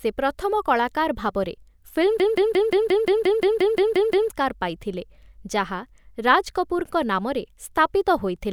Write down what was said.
ସେ ପ୍ରଥମ କଳାକାର ଭାବରେ ଫିଲ୍ମଫେୟାର ପୁରସ୍କାର ପାଇଥିଲେ, ଯାହା ରାଜ କପୁରଙ୍କ ନାମରେ ସ୍ଥାପିତ ହୋଇଥିଲା